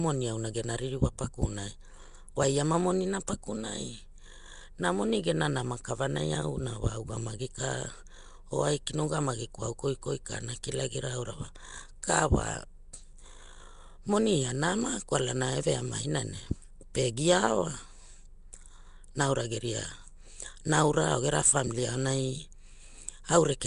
moni gena ririwa pakunai wa ia wa monina pakunai na moni gena nama kavanai auna wa ugamagi ka or aikina ugamagi kava koikoi ka ana kilagira aura wa ka wa moni ina nama kwalana evea maina ne pe gia aoa raira geria naura or gera famili aunai ne